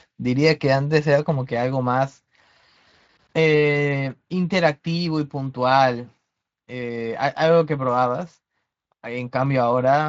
Diría que antes era como que algo más eh, interactivo y puntual, eh, a- algo que probabas. En cambio ahora,